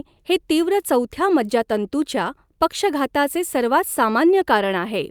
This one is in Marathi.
हे तीव्र चौथ्या मज्जातंतूच्या पक्षघाताचे सर्वात सामान्य कारण आहे.